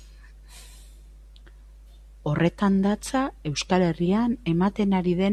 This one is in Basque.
Horretan datza Euskal Herrian ematen ari den